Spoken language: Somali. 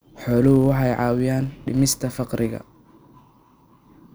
Xooluhu waxay caawiyaan dhimista faqriga.